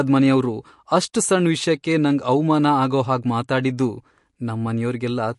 ಮನೆಯವ್ರು ಅಷ್ಟ್ ಸಣ್ ವಿಷ್ಯಕ್ಕೆ ನಂಗ್ ಅವ್ಮಾನ ಆಗೋ ಹಾಗ್ ಮಾತಾಡಿದ್ದು ನಮ್ಮನೆಯೋರ್ಗೆಲ್ಲ